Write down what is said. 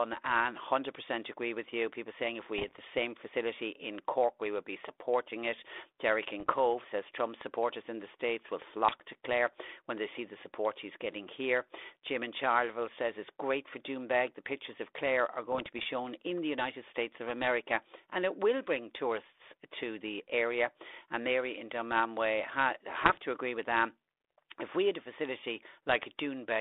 Anne. 100% agree with you. People saying if we had the same facility in Cork, we would be supporting it. Derek in Cobh says Trump supporters in the States will flock to Clare when they see the support he's getting here. Jim in Charleville says it's great for Doonbeg. The pictures of Clare are going to be shown in the United States of America and it will bring tourists to the area and Mary in Dunmanway. Ha- have to agree with them. If we had a facility like Doonbeg